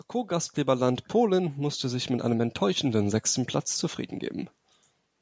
Co-Gastgeberland Polen musste sich mit einem enttäuschenden sechsten Platz zufriedengeben.